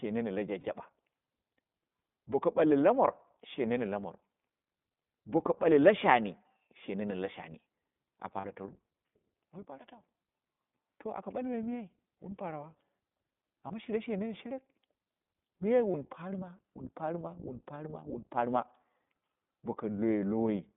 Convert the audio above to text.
nene lajujjabu, bo ka bale kuma sh nene lumor, bo ka bale lu shani, she nene la shani, a pareto ru? Woi paratu, to aka balmai miya wu parawa, amma shire she nana shereki miyai wun parima wuu parɨma, wuu purima wun parima boka iwe lowoi